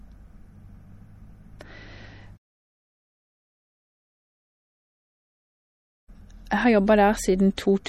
Jeg har jobba der siden to